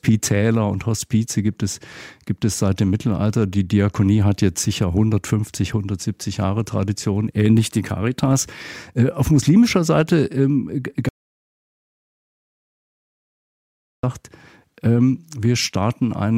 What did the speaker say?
Hospitäler und Hospize gibt es, gibt es seit dem Mittelalter. Die Diakonie hat jetzt sicher 150, 170 Jahre Tradition, ähnlich die Caritas. Äh, auf muslimischer Seite ähm, gesagt, ähm, wir starten einen